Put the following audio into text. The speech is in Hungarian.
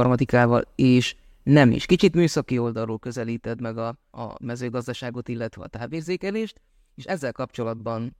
térinformatikával és nem is. Kicsit műszaki oldalról közelíted meg a, a mezőgazdaságot, illetve a távérzékelést, és ezzel kapcsolatban